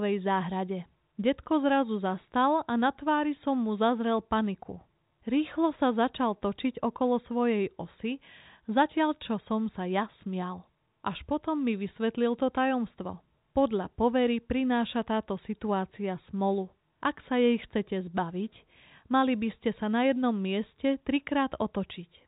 záhrade. Detko zrazu zastal a na tvári som mu zazrel paniku. Rýchlo sa začal točiť okolo svojej osy, zatiaľ čo som sa ja smial. Až potom mi vysvetlil to tajomstvo – podľa povery prináša táto situácia smolu. Ak sa jej chcete zbaviť, mali by ste sa na jednom mieste trikrát otočiť.